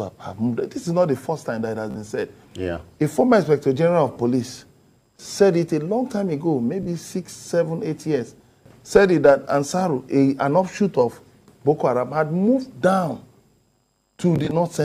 have moved, this is not the first time that it has been said. Yeah. A former Inspector General of Police said it a long time ago, maybe six, seven, eight years, said it that Ansaru, a, an offshoot of Boko Haram, had moved down to the north